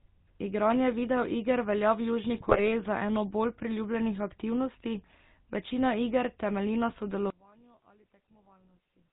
Igranje videoiger velja v Južni Koreji za eno bolj priljubljenih aktivnosti, večina iger temelji na sodelovanju ali tekmovalnosti.